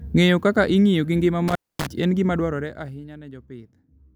Ng'eyo kaka ong'iyo gi ngima Kichen gima dwarore ahinya ne jopith.